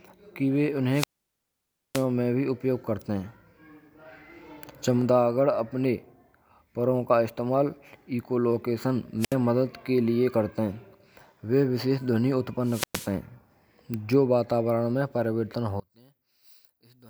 Ki vaah unako mein bhee upuog karte hain. Chamkadad apane paro ka istamaal eco lokeshan madad ke lie karate hain. Ve vishesh dhvani utpann hain. Jo vatavaran mein parivartan hoat hain. Is